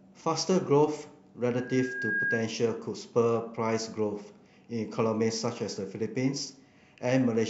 faster growth relative to potential could spur price growth in economies such as the Philippines and Malaysia